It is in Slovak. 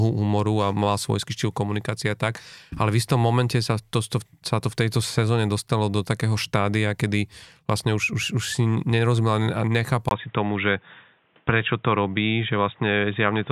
humoru a mal svojský štýl komunikácie a tak, ale v istom momente sa to, to, sa to v tejto sezóne dostalo do takého štádia, kedy vlastne už, už, už si nerozumel a nechápal si tomu, že prečo to robí, že vlastne zjavne to